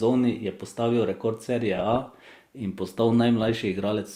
sezoni je postavil rekord serie A in postal najmlajši igralec